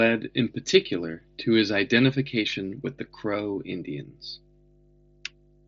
led in particular to his identification with the Crow Indians.